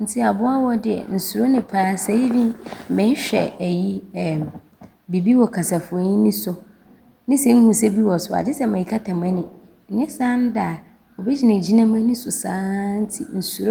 nti aboa wɔ deɛ, nsuro ne pa ara. Sɛ mpo meehwɛ ayi errm kasafonyini so ne sɛ nhu sɛ bi wɔ so a, gye sɛ meekata m’ani nyɛ saa nda a, ɔbɛgyinagyina m’ani so saa nti nsuro